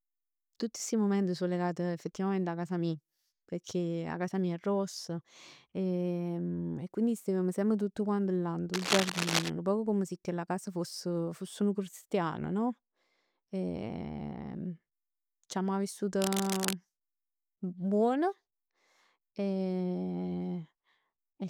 Tutt sti mument so legati effettivament 'a casa mij. Pecchè 'a casa mia è gross, e quindi stevem semp tutt quant là dint 'o giardin. Nu poc come si chella casa foss, foss nu cristian no? Ce l'amma vissut buon e